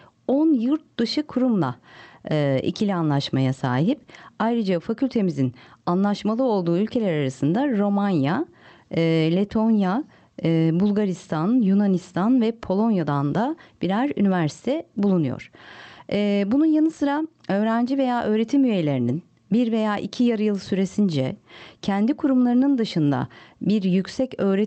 10 yurt dışı kurumla e, ikili anlaşmaya sahip. Ayrıca fakültemizin anlaşmalı olduğu ülkeler arasında Romanya, e, Letonya, Letonya, e, Bulgaristan, Yunanistan ve Polonya'dan da birer üniversite bulunuyor. E, bunun yanı sıra öğrenci veya öğretim üyelerinin bir veya iki yarı yıl süresince kendi kurumlarının dışında bir yüksek öğretim